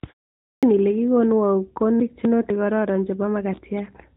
Mwowon ile kigonuu au konunotik chegororon chebo magatiat